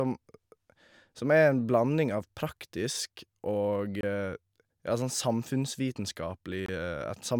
som Som er en blanding av praktisk og, ja, sånn samfunnsvitenskapelig et